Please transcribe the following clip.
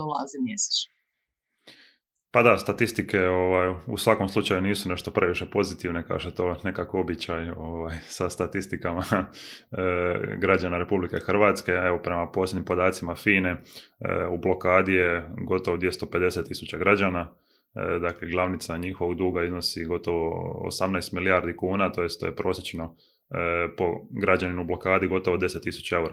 dolaze mjesečno. Pa da, statistike ovaj, u svakom slučaju nisu nešto previše pozitivne, kao što to nekako običaj ovaj, sa statistikama e, građana Republike Hrvatske. Evo, prema posljednjim podacima FINE, e, u blokadi je gotovo 250 tisuća građana, e, dakle glavnica njihovog duga iznosi gotovo 18 milijardi kuna, to jest to je prosječno po građaninu u blokadi gotovo 10 tisuća eura,